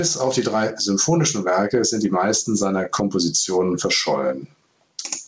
Bis auf die drei symphonischen Werke sind die meisten seiner Kompositionen verschollen.